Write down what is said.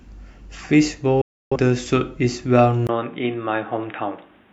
Fishball Noodle Soup IS Well known in My Hometown